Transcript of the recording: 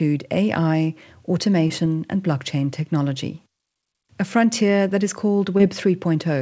include AI, automation, and blockchain technology a frontier that is called Web 3.0,